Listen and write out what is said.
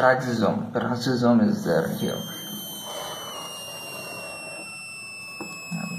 peroxisome. Peroxisome is there here. And